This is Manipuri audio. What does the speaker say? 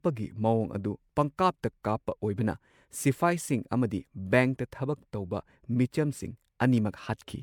ꯀꯥꯞꯄꯒꯤ ꯃꯑꯣꯡ ꯑꯗꯨ ꯄꯪꯀꯥꯞꯇ ꯀꯥꯞꯄ ꯑꯣꯢꯕꯅ ꯁꯤꯐꯥꯢꯁꯤꯡ ꯑꯃꯗꯤ ꯕꯦꯡꯛꯇ ꯊꯕꯛ ꯇꯧꯕ ꯃꯤꯆꯝꯁꯤꯡ ꯑꯅꯤꯃꯛ ꯍꯥꯠꯈꯤ꯫